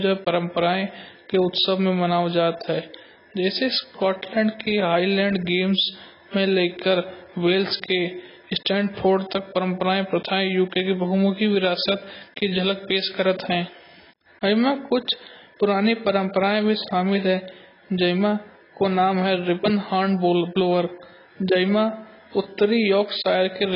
परंपरा के उत्सव में मनाओ जात है। जैसे स्कॉटलैंड की आयरलैंड गेम्स में लेकर। वेल्स के स्टैन्ड फोर तक परंपरायें प्रथायें यूके के मुख्य विरासत की झलक पेश करत है। जै मा कुछ पुरानी परंपरायें भी शामिल है। जै मा को नाम है रिबेन हार्द बॉन्पलोवर। जै मा उत्तरी रोक सैवा